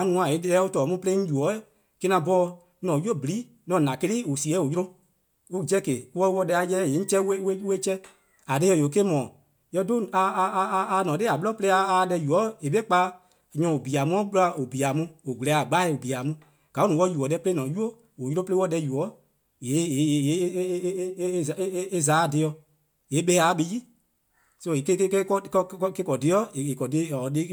'sluh-a no 'dhorn, :yee' deh or :torne'-a 'on 'de 'on yubo-a, :yee' eh-: 'an 'dbhorn 'an-a :nynuu: :nyene', 'an :nah 'kan+ en sie-a 'de :en yi-a 'de 'an 'jeh :ke 'on 'ye deh 'on chean on 'ye-eh chean, :eh :korn dhih-eh 'wee' eh 'dhu a :ne 'noror' :a 'bli 'de a 'ye deh yubo :eh 'korn 'be kpa-' nyor+ :on biin-a on, 'bluhba :or biin-a on, :on :gle-a gbeheh' :on biin-a on, :ka on no 'de on yubo-a deh :mor :an-a' 'nynuu no 'de on 'ye deh yubo-' :yee' eh za-a dhih ken, eh 'beh-dih a buh+ 'i. so. eh-: :korn dhih 'de 'on kpa 'nor deh+ :daa 'di, eh-: :korn dhih 'an torne'